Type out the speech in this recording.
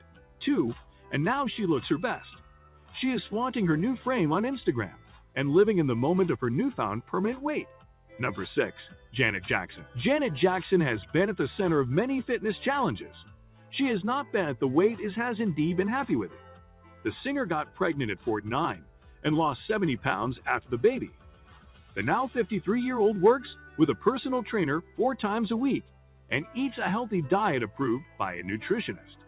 too, and now she looks her best. She is flaunting her new frame on Instagram and living in the moment of her newfound permanent weight. Number 6. Janet Jackson Janet Jackson has been at the center of many fitness challenges. She has not been at the weight is has indeed been happy with it. The singer got pregnant at 49 and lost 70 pounds after the baby. The now 53-year-old works with a personal trainer four times a week and eats a healthy diet approved by a nutritionist.